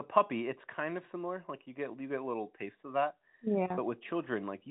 a puppy, it's kind of similar. Like you get you get little tastes of that. Yeah. But with children, like